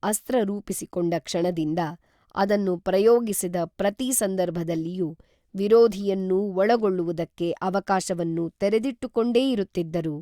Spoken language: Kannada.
ಅಸ್ತ್ರರೂಪಿಸಿಕೊಂಡ ಕ್ಷಣದಿಂದ ಅದನ್ನು ಪ್ರಯೋಗಿಸಿದ ಪ್ರತೀ ಸಂದರ್ಭದಲ್ಲಿಯೂ ವಿರೋಧಿಯನ್ನೂ ಒಳಗೊಳ್ಳುವುದಕ್ಕೆ ಅವಕಾಶವನ್ನು ತೆರೆದಿಟ್ಟುಕೊಂಡೇ ಇರುತ್ತಿದ್ದರು.